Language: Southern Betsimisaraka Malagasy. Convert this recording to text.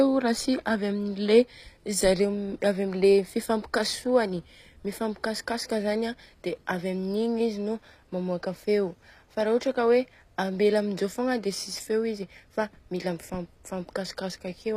io ratsy avy amin'le zareo fifampikasoahany. Mifampikasokasoka zany an dia avy amin'igny izy no mamoaka feo. Fa raha ohatra ka hoe ambela amzô fogna dia tsisy feo izy. Fa mila mifampikasokasoka akeo